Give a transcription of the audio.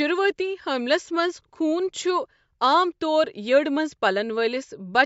شُروٗعٲتی حملس منٛز خوٗن چُھ عام طور یٔڈ منٛز پَلن وٲلِس بچہِ